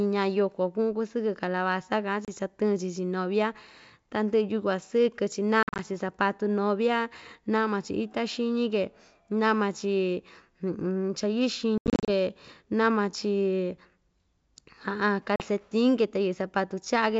ñaꞌa yoko kuꞌun kusɨkɨ calabaza kaꞌan‑chi cha tɨɨn‑chi chii novia tandɨꞌɨ yukuan sɨkɨ‑chi nama‑chi zapatu novia nama‑chi ita xiñi‑ke nama‑chi cha yɨꞌɨ xiñi‑ke nama‑chi calcetin‑ke ta yɨꞌɨ zapatu chaꞌa‑ke